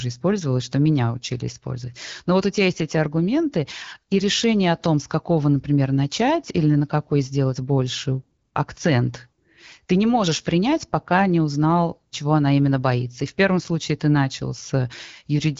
использовала, и что меня учили использовать. Но вот у тебя есть эти аргументы, и решение о том, с какого, например, начать или на какой сделать больше акцент, ты не можешь принять, пока не узнал, чего она именно боится. И в первом случае ты начал с